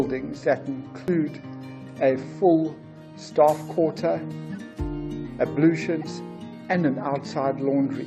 outbuildings that include a full staff quarter, ablutions, and an outside laundry.